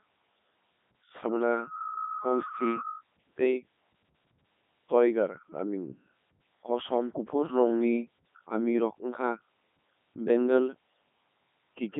savannah chausie tei toyger aaming. Kosom kufur rong ni aaming rok wngkha bengal ocicat